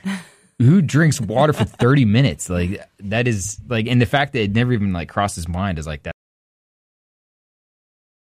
who drinks water for 30 minutes? Like that is like and the fact that it never even like crossed his mind is like that's